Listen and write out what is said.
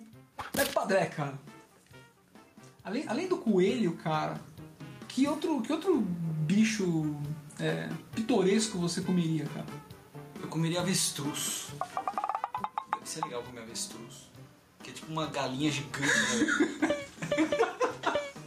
É padré, cara. Além, além do coelho, cara, que outro, que outro bicho é, pitoresco você comeria, cara? Eu comeria avestruz. Deve ser legal comer avestruz. Que é tipo uma galinha gigante, né?